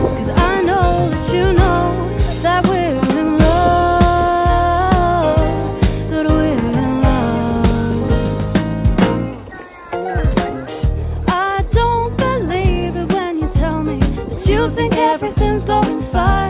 you think everything's going fine.